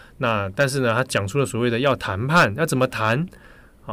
那但是呢，他讲出了所谓的要谈判，要怎么谈啊？